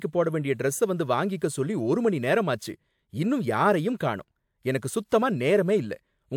போட வேண்டிய டிரஸ்ஸ வந்து வாங்கிக்க சொல்லி ஒரு மணி நேரம் ஆச்சு, இன்னும் யாரையும் காணும், எனக்கு சுத்தமா நேரமே இல்ல,